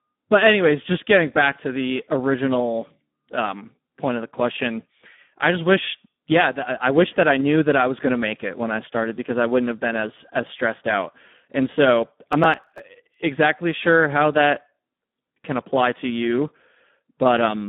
but anyways, just getting back to the original um, point of the question, I just wish, yeah, th- I wish that I knew that I was going to make it when I started because I wouldn't have been as as stressed out. And so I'm not exactly sure how that can apply to you, but um,